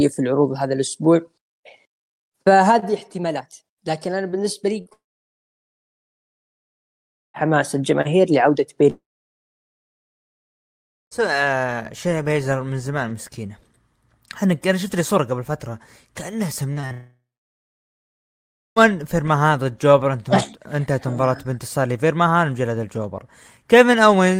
في العروض هذا الاسبوع فهذه احتمالات لكن انا بالنسبه لي كل حماس الجماهير لعوده بيلي س... آه، شيء بيزر من زمان مسكينه. انا انا شفت لي صوره قبل فتره كانها عموما فيرما ضد جوبر انتهت انتهت مباراة بانتصار لفيرما هان مجلد الجوبر. كيفن اوينز